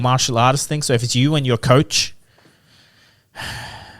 martial artist thing. So if it's you and your coach,